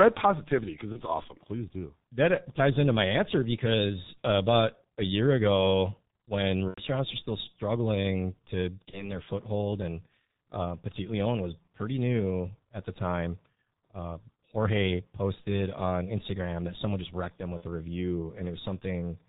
positivity because it's awesome. Please do. That uh, ties into my answer because uh, about a year ago, when restaurants are still struggling to their foothold and uh, Petite León was pretty new at the time. Uh, Jorge posted on Instagram that someone just wrecked them with a review, and it was something